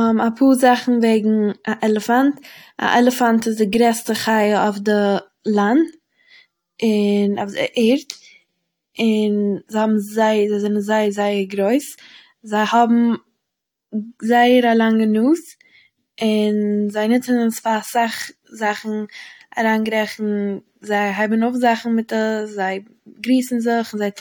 אפאהר זאכן וועגן א עלעפאנט, א עלעפאנט איז די גרעסטע חי' אויף די לאנד און אויף די ערד, און זיי האבן זייער זיי זענען זייער זייער גרויס זיי האבן pause זייער א לאנגע נאז און זיי נוצן עס פאר אסאך זאכן אריינגערעכנט זיי הייבן אויף זאכן מיט עס זיי גריסן זיך, זיי